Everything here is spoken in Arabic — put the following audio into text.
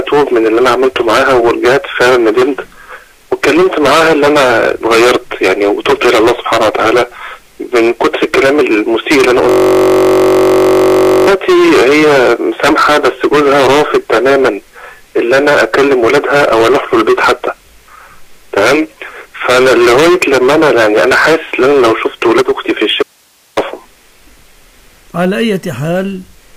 أتوب من اللي أنا عملته معاها ورجعت فعلا ندمت واتكلمت معاها اللي أنا اتغيرت يعني سبحانه وتعالى من كتر الكلام المسيء اللي انا قلته فدلوقتي هي مسامحه بس جوزها رافض تماما اللي انا اكلم ولادها او اروح له البيت حتى تمام فانا لغايه لما انا يعني انا حاسس ان انا لو شفت ولاد اختي في الشارع هعرفهم على اية حال